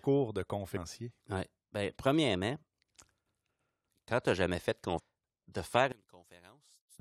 de conférencier. Ouais. Ben premièrement, quand tu n'as jamais fait de de faire une conférence, tu